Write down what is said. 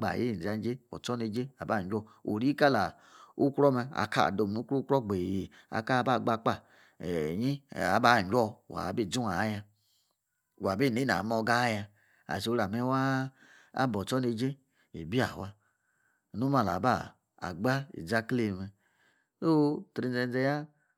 ayi ijanjie otsorneijei aba jour ni kalaa okrou mme; wa dome ni ku-krou gbee' akaa' gba gba kpa eh! inyi abaa ajwor wabi inzun zyia wabi inani moga a'yia aso ramme' waa' abuo ostronejie ibi yafua nomualaba agba izakloe mme oh tsri zenze ya